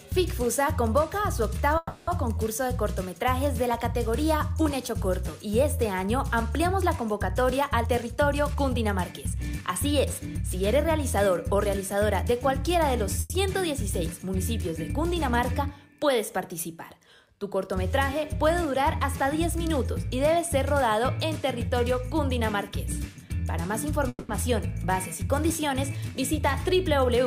Picfusa convoca a su octavo concurso de cortometrajes de la categoría Un Hecho Corto y este año ampliamos la convocatoria al territorio cundinamarqués. Así es, si eres realizador o realizadora de cualquiera de los 116 municipios de Cundinamarca, puedes participar. Tu cortometraje puede durar hasta 10 minutos y debe ser rodado en territorio cundinamarqués. Para más información, bases y condiciones, visita